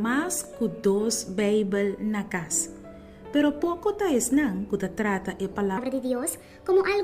mas kudos Bible nakas. Pero poco taes que trata e palabra de Dios como algo